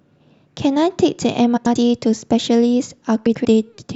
can I take the M R T to Specialists Accreditation